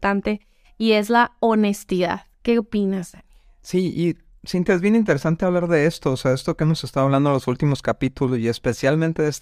importante y es la honestidad. ¿Qué opinas, Dani? Sí, y Cintia, es bien interesante hablar de esto, o sea, esto que hemos estado hablando en los últimos capítulos y especialmente de este